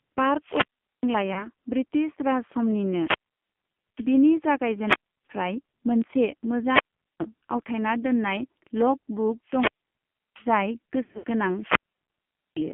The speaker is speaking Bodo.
पार्क बांग्लाया ब्रिटिस राज समनिनो बिनि जागायजेननायनिफ्राय मोनसे आवथायना दोननाय ल'ग बुक जाय गोसो गोनां